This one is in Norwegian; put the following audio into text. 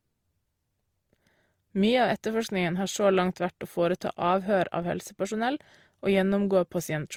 Mye av etterforskningen har så langt vært å foreta avhør av helsepersonell og gjennomgå